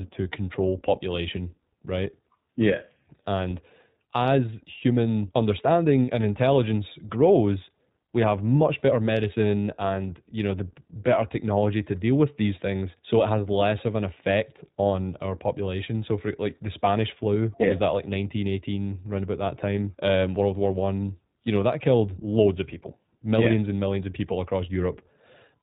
to control population, right? Yeah. And as human understanding and intelligence grows, we have much better medicine and you know the better technology to deal with these things so it has less of an effect on our population so for like the spanish flu what yeah. was that like 1918 around about that time um, world war one you know, that killed loads of people, millions yeah. and millions of people across Europe.